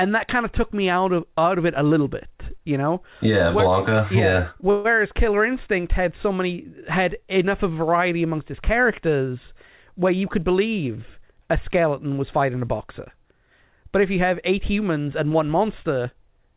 And that kind of took me out of out of it a little bit, you know. Yeah, Where, Blanka. Yeah. yeah. Whereas Killer Instinct had so many had enough of variety amongst his characters where you could believe a skeleton was fighting a boxer. But if you have eight humans and one monster,